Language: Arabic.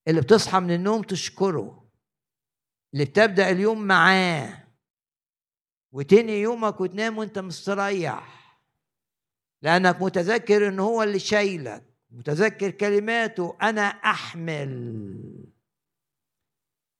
اللي بتصحى من النوم تشكره اللي بتبدأ اليوم معاه وتنهي يومك وتنام وانت مستريح لأنك متذكر إن هو اللي شايلك متذكر كلماته أنا أحمل